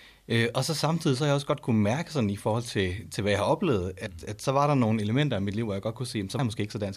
Øh, og så samtidig så har jeg også godt kunne mærke sådan i forhold til, til hvad jeg har oplevet, at, mm. at så var der nogle elementer i mit liv, hvor jeg godt kunne se, at så jeg måske ikke så dansk